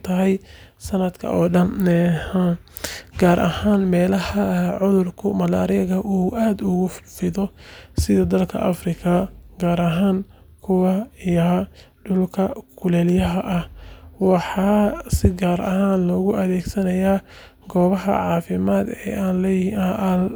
tahay sannadka oo dhan, gaar ahaan meelaha cudurka malaariyada uu aad ugu fido sida dalalka Afrika, gaar ahaan kuwa ku yaalla dhulalka kulaylaha ah. Waxaa si gaar ah loogu adeegsadaa goobaha caafimaadka ee aan